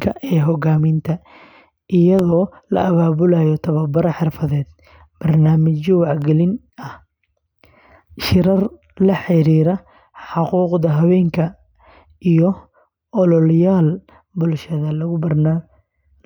ee hoggaaminta, iyadoo la abaabulayo tababaro xirfadeed, barnaamijyo wacyigelin ah, shirar la xiriira xuquuqda haweenka, iyo ololeyaal bulshada lagu